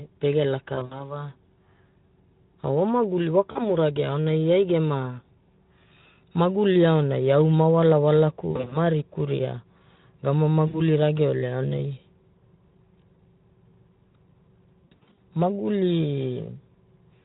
pege laka vaavaa. Wa maguli, wa kamu rage aonai ai gema maguli aonai au ma walawalaku e ma ariku ria gama maguli rageole aonai maguli